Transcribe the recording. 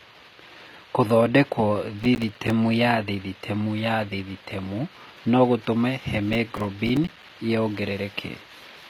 Kũthondekwo thithitemu ya thithitemu ya thithitemu no gũtũme hemoglobini ĩongerereke.